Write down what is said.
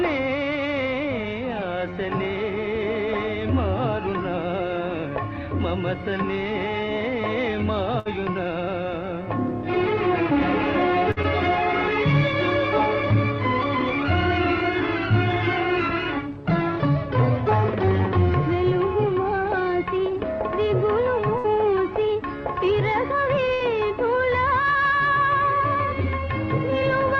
ఆశలే మారునా మమతనే మాయునా